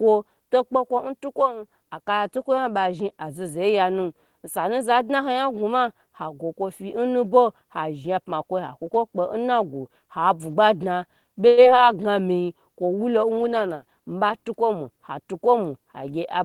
goko to tuko n tukon a kaya tukonya bazhi zozoyi yanu osa n za dnanya n gwuma gokofi n nubo hazhni pma koi hako ko kpya n nagu habugba dna baye hagnami kowulo wunana n batukomu hatu komu hagye